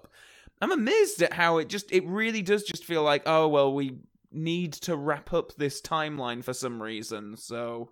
I'm amazed at how it just it really does just feel like, oh well, we need to wrap up this timeline for some reason, so